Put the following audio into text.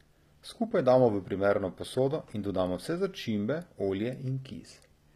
Skupaj damo v primerno posodo in dodamo vse začimbe, olje in kis.